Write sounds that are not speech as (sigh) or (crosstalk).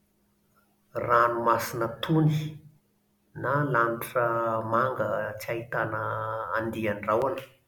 (hesitation) ranomasina tony, na lanitra (hesitation) manga (hesitation) tsy ahitana (hesitation) andian-drahona.